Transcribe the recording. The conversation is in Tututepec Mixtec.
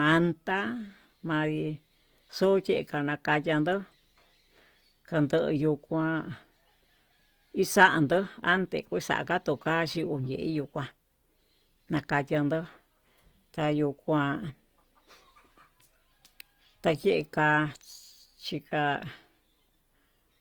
mandá manri xoyeka nakanda ihó, kandoyo kuan ixandó ante kuxaka yaxhe uyeí yuu kuan nakayandó tayuu kuan tayeká, xhika